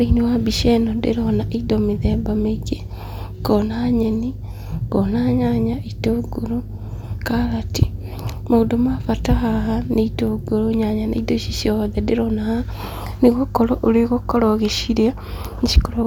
Thĩinĩ wa mbica ĩno ndĩrona indo mĩthemba mĩingĩ, ngona nyeni, ngona nyanya, itũngũrũ, kaarati. Maũndũ ma bata haha nĩ itũngũrũ, nyanya na indo ici ciothe ndĩrona haha, nĩgũkorwo ũrĩgũkorwo ũgĩcirĩa, nĩ cikoragwo